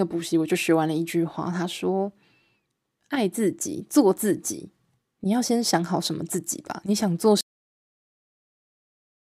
补习我就学完了一句话，他说，爱自己，做自己，你要先想好什么自己吧，你想做什